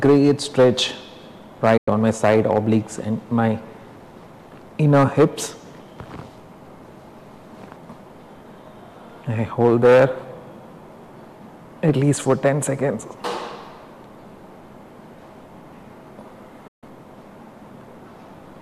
great stretch right on my side obliques and my inner hips. I hold there at least for 10 seconds.